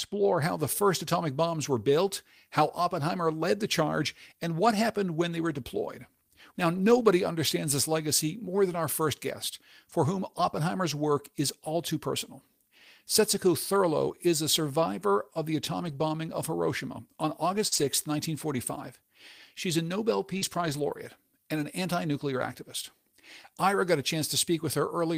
explore how the first atomic bombs were built, how Oppenheimer led the charge, and what happened when they were deployed. Now, nobody understands this legacy more than our first guest, for whom Oppenheimer's work is all too personal. Setsuko Thurlow is a survivor of the atomic bombing of Hiroshima on August 6, 1945. She's a Nobel Peace Prize laureate, and an anti nuclear activist. Ira got a chance to speak with her earlier this